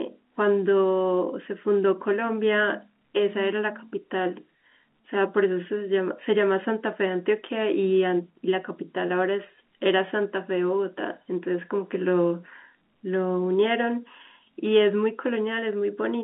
cuando se fundó Colombia, esa era la capital. O sea, por eso se llama, se llama Santa Fe de Antioquia y, an- y la capital ahora es, era Santa Fe de Bogotá. Entonces como que lo lo unieron y es muy colonial, es muy